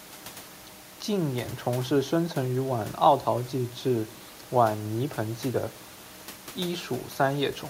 镜眼虫是生存于晚奥陶纪至晚泥盆纪的一属三叶虫